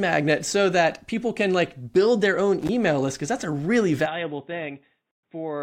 magnet so that people can like build their own email list because that's a really valuable thing for